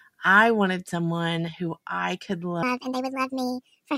I wanted someone who I could love and they would love me for